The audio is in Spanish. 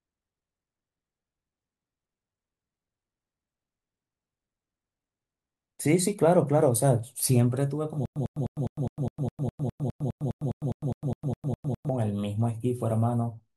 Sí, sí, claro, claro. O sea, siempre tuve como con el mismo equipo, hermano. O